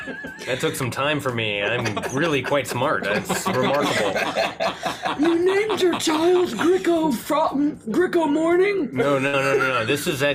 that took some time for me. I'm really quite smart. That's remarkable. Wonder Child Grico from Morning? No, no, no, no, no. This is